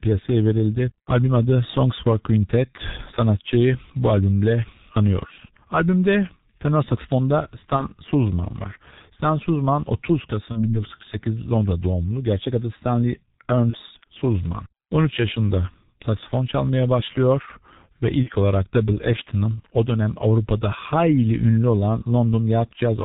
piyasaya verildi. Albüm adı Songs for Quintet. Sanatçıyı bu albümle anıyoruz. Albümde tenor saksafonda Stan Suzman var. Stan Suzman 30 Kasım 1948 Londra doğumlu. Gerçek adı Stanley Ernst Suzman. 13 yaşında saksafon çalmaya başlıyor ve ilk olarak da Bill Ashton'ın o dönem Avrupa'da hayli ünlü olan London Yacht Jazz